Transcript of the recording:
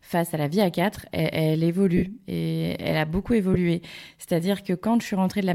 face à la vie à quatre, elle, évolue et elle a beaucoup évolué. C'est-à-dire que quand je suis rentrée de la